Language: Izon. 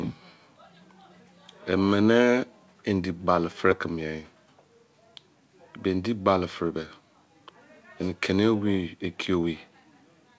emene endi gbali fere ke miei beh endi gbali fere beh eni kem ebi ekiye owei